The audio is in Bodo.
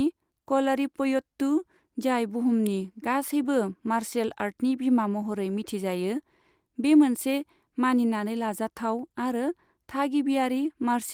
कलारिपयट्टु, जाय बुहुमनि गासैबो मार्शियेल आर्टनि बिमा महरै मिथिजायो, बे मोनसे मानिनानै लाजाथाव आरो थागिबियारि मार्शियेल